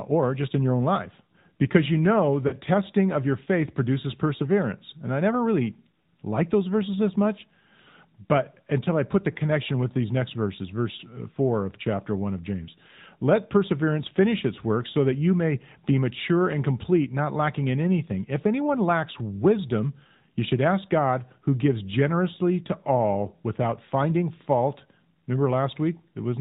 or just in your own life, because you know that testing of your faith produces perseverance. And I never really liked those verses as much but until I put the connection with these next verses, verse uh, 4 of chapter 1 of James. Let perseverance finish its work so that you may be mature and complete, not lacking in anything. If anyone lacks wisdom, you should ask God, who gives generously to all without finding fault. Remember last week? It was